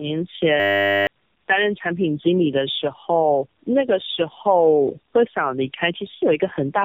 年前担任产品经理的时候，那个时候会想离开，其实有一个很大